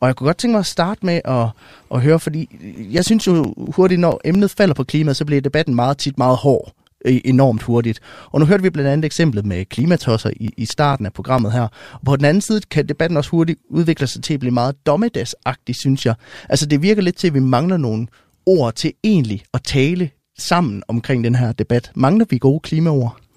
Og jeg kunne godt tænke mig at starte med at, at høre, fordi jeg synes jo hurtigt, når emnet falder på klimaet, så bliver debatten meget tit meget hård øh, enormt hurtigt. Og nu hørte vi blandt andet eksemplet med klimatosser i, i starten af programmet her. Og på den anden side kan debatten også hurtigt udvikle sig til at blive meget dommedagsagtig, synes jeg. Altså det virker lidt til, at vi mangler nogle ord til egentlig at tale sammen omkring den her debat. Mangler vi gode klimaord?